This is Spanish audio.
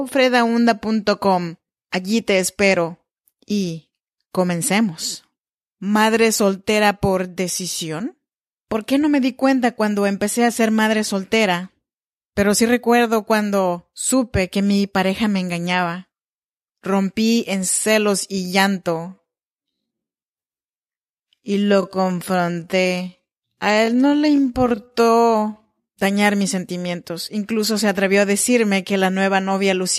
fredaunda.com. Allí te espero y comencemos. Madre soltera por decisión. ¿Por qué no me di cuenta cuando empecé a ser madre soltera? Pero sí recuerdo cuando supe que mi pareja me engañaba. Rompí en celos y llanto. Y lo confronté. A él no le importó dañar mis sentimientos. Incluso se atrevió a decirme que la nueva novia lucía